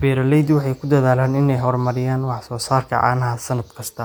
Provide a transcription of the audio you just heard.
Beeraleydu waxay ku dadaalaan inay horumariyaan wax soo saarka caanaha sannad kasta.